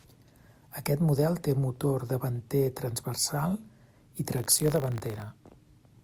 Aquest model té un motor davanter transversal i tracció davantera.